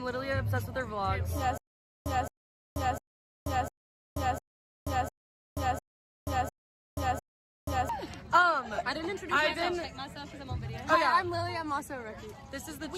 literally obsessed with their vlogs. Yes, Um, I didn't introduce I've myself. Been... myself because I'm on video. Oh, yeah. Hi, I'm Lily. I'm also a rookie. This is the we